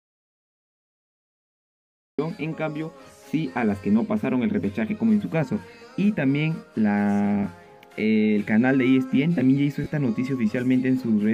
en cambio sí a las que no pasaron el repechaje como en su caso. Y también la, el canal de ESPN también ya hizo esta noticia oficialmente en sus redes